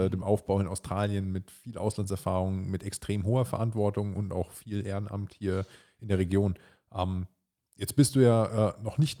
dem Aufbau in Australien, mit viel Auslandserfahrung, mit extrem hoher Verantwortung und auch viel Ehrenamt hier in der Region. Ähm, jetzt bist du ja noch nicht